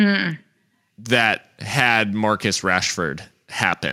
mm. that had Marcus Rashford happen